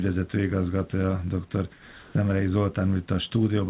ügyvezető igazgatója dr. Szemerei Zoltán itt a stúdióban,